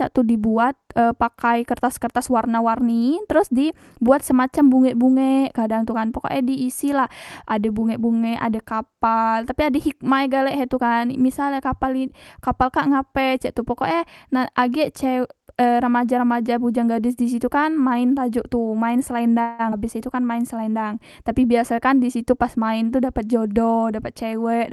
cak tu di buat e pakai kertas kertas warna warni terus di buat e semacam bungek bungek kadang tu kan pokok e di isi lah ade bungek bungek ade kapal tapi ade hikmah e galek he tu kan misal e kapal e kapal kak ngape cak tu pokok e na agek cewek e remaja remaja bujang gades disitukan main tajok tu maen selendang abes itu kan maen selendang tapi biaso e kan disitu pas main tu dapet jodoh dapet cewek